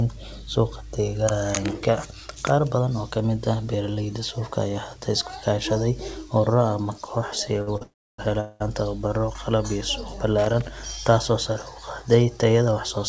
suuqa deegaanka. Qaar badan oo ka mid ah beeraleyda sufka ayaa hadda iska kaashaday ururro ama kooxo si ay u helaan tababarro, qalab iyo suuq ballaaran taasoo sare u qaaday tayada wax soo